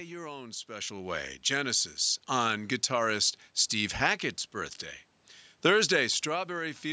your own special way, Genesis, on guitarist Steve Hackett's birthday. Thursday, Strawberry